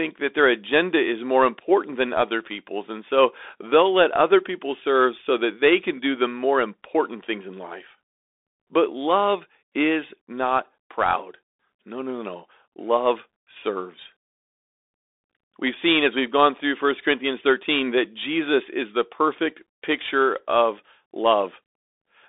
think that their agenda is more important than other people's, and so they'll let other people serve so that they can do the more important things in life. But love is not proud. No, no, no, no. Love serves. We've seen as we've gone through 1 Corinthians 13 that Jesus is the perfect picture of love.